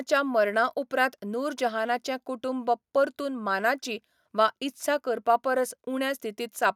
मरणा उपरांत नूरजहानाचें कुटुंब परतून मानाची वा इत्सा करपा परस उण्या स्थितींत